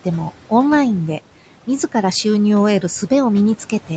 てもオンラインで自ら収入を得る術を身につけて